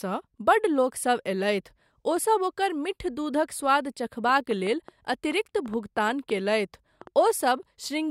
बड्ड लोकसभ अयलथि। ओसब ओकर मीठ दूधक स्वाद चखबाक लेल अतिरिक्त भुगतान कयलथि। ओसब